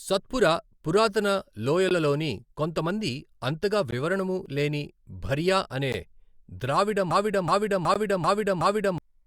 సత్పురా పురాతన లోయలలోని కొంతమంది అంతగా వివరణము లేని భరియా అనే ద్రావిడ